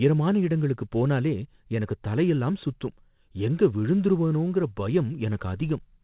உயரமான இடங்களுக்கு போனாலே எனக்கு தலையெல்லாம் சுத்தும், எங்க விழுந்திருவேனோங்கிற பயம் எனக்கு அதிகம்.